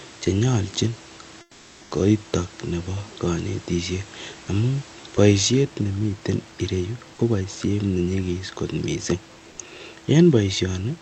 chenyolji koitok nebo konetishet amun boishet nemiten ireyiu ko boishet nenyigis kot missing, en boishoni